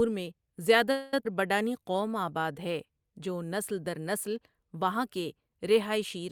میں زیادہ تربڈانی قوم آبادہے جونسل درنسل وہاں کے رہائشی